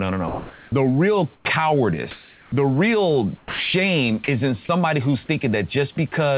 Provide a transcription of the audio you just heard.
no, no, no. The real cowardice, the real shame is in somebody who's thinking that just because